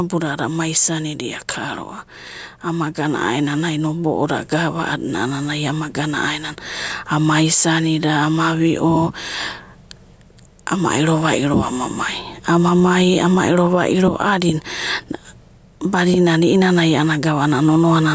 a'a abuna ama isanida akaroava, ama gana a'aenana inoku bo'oda gava a'adina amagana a'aenanai ama isanido ama vio, ama ero vairo ama mai, ama mai ama ero vairo a'adina badinana ieinana gavana nonoa nana